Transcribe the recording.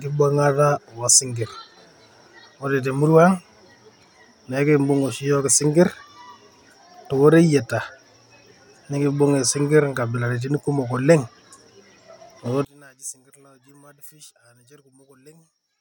enkibung`ata oo sinkirr, ore te murua ang' naa enkibung' oshi iyiok isinkirr too reyieta naa ekiimbung' oshi iyiok isinkirr nkabilaritin kumok oleng. Otii naaji isinkirr ooji mudfish aa ninche ilkumok oleng'.